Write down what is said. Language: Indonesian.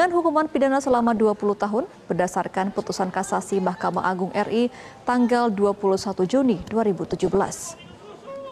hukuman pidana selama 20 tahun berdasarkan putusan kasasi Mahkamah Agung RI tanggal 21 Juni 2017.